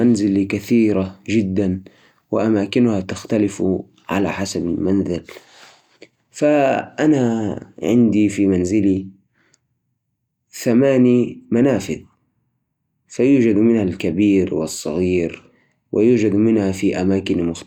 فيه عندي حوالي ست نوافذ. هالنوافذ تسمح بدخول الضوء الطبيعي تخلي المكان منور كمان أحب افتحها عشان استمتع بالهواء النقي وجود النوافذ يعطيني